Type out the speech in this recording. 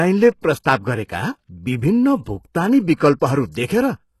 अनलाइनले प्रस्ताव गरेका विभिन्न भुक्तानी विकल्पहरू देखेर